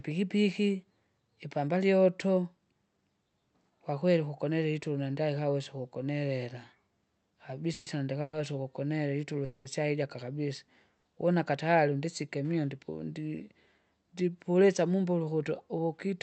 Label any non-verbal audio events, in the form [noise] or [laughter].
pikipiki, [noise] ipambalyoto, [noise] kwakweli ukukonelela itulo nandaikawesa ukukonelela, kabisa ndikawesa ukukonelela itulo isyaija kakabisa, wuna katale ndisike mwindi pondi ndipulisa mumbulukutu uvukitova